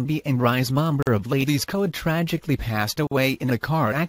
EunB and Rise member of Ladies Code tragically passed away in a car